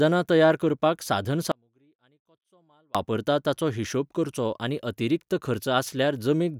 तयार करपाक साधनसामुग्री वापरता ताचो हिशेब करचो आनी अतिरिक्त खर्च आसल्यार जमेक